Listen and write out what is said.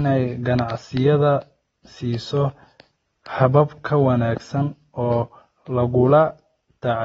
inay ganacsiyada siiso habab ka wanaagsan oo lagula